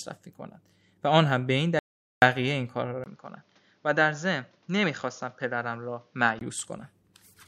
مصرف کند و آن هم به این دلیل بقیه این کارها رو میکنن و در ضمن نمیخواستم پدرم را معیوس کنم